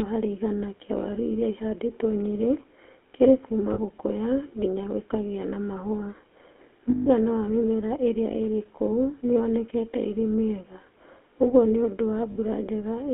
harĩ igana kĩa waru iria ihandĩtwo Nyeri Kĩrĩ kuuma gũkũya nginya gikagĩa na mahũa. Mũigana wa mĩmera ĩria ĩrĩ kũu nĩ yonekete ĩrĩ mĩiega. Ũguo nĩ ũndũ wa mbura njega